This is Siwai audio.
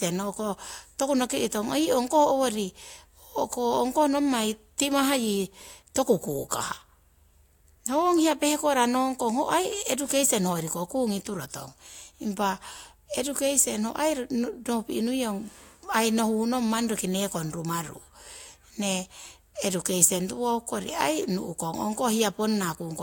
Toku nokie he tong ong koh toku namah kukah, ho, ho aii tuki education. Ho ong hia péikora nohkong no aii education hoyori ko kukie túrong. Education ho aii manni roki nong kong yo aii nekong rumaru. Education túwokukorie núkong ong koh hrei ponna